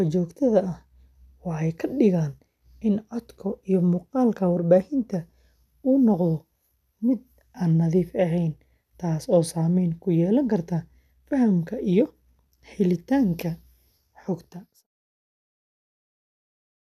joogtada ah waxay ka dhigaan in codka iyo muuqaalka warbaahinta uu noqdo mid aan nadiif ahayn, taasoo saameyn ku yeelan karta fahamka iyo helitaanka xogta saxda ah. Intaa waxaa dheer,